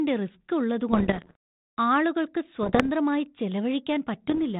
Risk ഉള്ളത്കൊണ്ട് ആളുകള്‍ക്ക് സ്വതന്ത്രമായി ചെലവഴിക്കാന്‍ പറ്റുന്നില്ല.